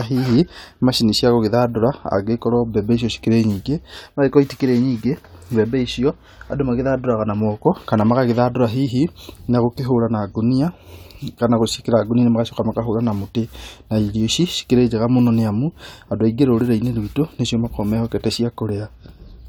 hihi macini cia gũgĩthandũra, na angĩkorwo ti nyingĩ andũ mathandũraga na moko, kana magathandũra na gũkĩhũra na ngũnia, kana gũciĩkĩra ngũnia magacoka makahũra na mũtĩ. Na irio ici, cikĩrĩ njega mũno nĩ amu, andũ aingĩ rũrĩrĩinĩ rwitũ nĩcio makoragwo mehokete cia kũrĩa.